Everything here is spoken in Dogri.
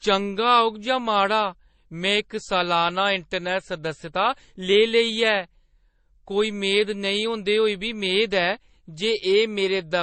चंगा होग जां माड़ा, में इक सलाना इंटरनैट्ट सदस्यता लेई लेई ऐ, कोई मेद नेईं होंदे होई बी मेद जे एह् मेरे